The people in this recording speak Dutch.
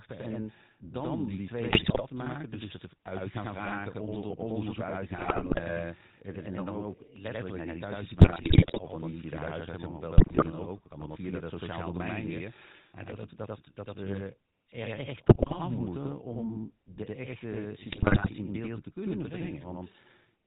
achter. En dan die tweede stap te maken. Dus te, uit te gaan vragen, onder, op onderzoek uit te gaan. Eh, en, dan ook letterlijk naar die thuissituatie. Al dan niet via de huisarts, maar op welke manier dan ook. Kan ook via dat sociaal domein weer. Maar dat, dat, dat we er echt op af moeten om de echte situatie in beeld te kunnen brengen. Want